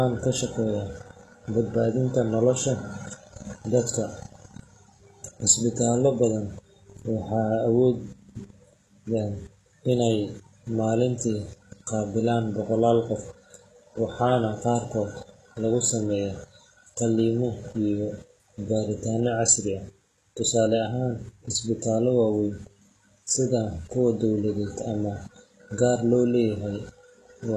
ka shaqeeya badbaadinta nolosha dadka. Isbitaallo badan waxay awoodaan inay maalintii qaabilaan boqolaal qof, waxaana qaarkood lagu sameeyaa qalliimo iyo baaritaanno casri ah. Tusaale ahaan, isbitaallo waaweyn sida kuwa dowladeed ama gaar loo leeyahay